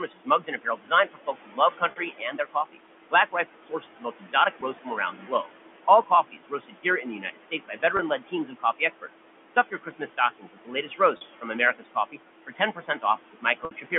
thermoses, mugs, and apparel designed for folks who love country and their coffee. Black Rifle sources the most exotic roasts from around the globe. All coffee is roasted here in the United States by veteran led teams of coffee experts. Stuff your Christmas stockings with the latest roasts from America's Coffee for 10% off with my code Shapiro.